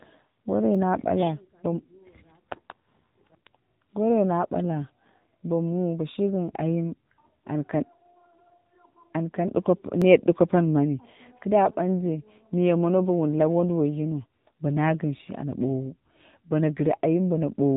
Goroi na bala. goroi na ɓala bo mu bo shi gin ayim. An kang an kang net duko pani mani. Kida ɓanje miya mono bowun lau wonduwoi yino bo no gin shi ana bowu. Bono gire ayim bono ɓowu,